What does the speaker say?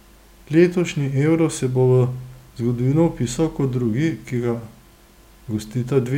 Letošnji Euro se bo v zgodovino vpisal kot drugi, ki ga gostita dve